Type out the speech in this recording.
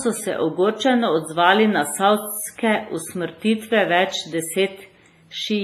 so se ogorčeno odzvali na savdske usmrtitve več deset